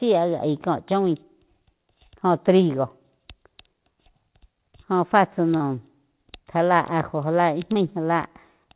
shía gi aíg kó choin jó trigo, óh fá tsaá naum já la ajo já la íh maig já la